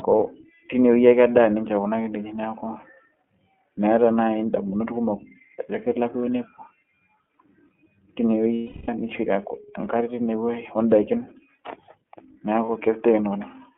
aaku teine wueji ake edaa ninche kuna kineji neeku meeta naaji ndamunot kumok ajo kelakua ewueji nepuo, teine wueji neishori enkare teine wueji ondaiki neeku keisidai ena oleng'.